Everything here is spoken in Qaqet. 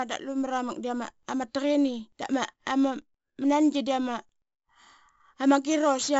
ama taqini dap ma nangi de ama giros i ya